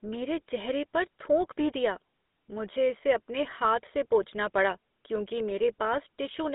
मेरे चेहरे पर थूक भी दिया। मुझे इसे अपने हाथ से पोंछना पड़ा, क्योंकि मेरे पास टिश्यू